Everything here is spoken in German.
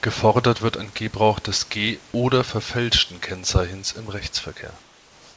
Gefordert wird ein Gebrauch des ge- oder verfälschten Kennzeichens im Rechtsverkehr.